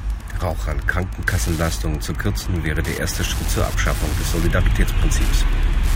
Rauchern Krankenkassenleistungen zu kürzen wäre der erste Schritt zur Abschaffung des Solidaritätsprinzips.